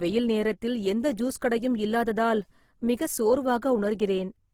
வெயில் நேரத்தில் எந்த ஜூஸ் கடையும் இல்லாததால் மிக சோர்வாக உணர்கிறேன்.